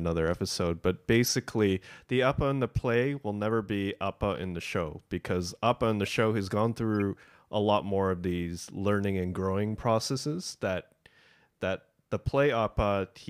another episode, but basically, the Appa in the play will never be Appa in the show because Appa in the show has gone through a lot more of these learning and growing processes that that the play Appa, uh,